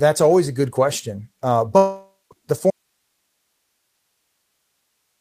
that's always a good question. Uh, but the formula